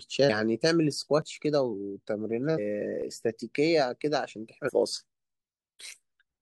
استرتشات يعني تعمل سكواتش كده وتمرينات آه، استاتيكية كده عشان تحمي المفاصل